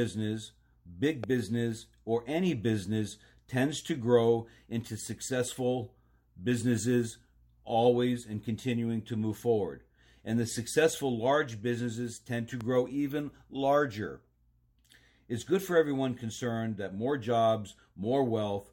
business big business, or any business tends to grow into successful businesses always and continuing to move forward. And the successful large businesses tend to grow even larger. It's good for everyone concerned that more jobs, more wealth,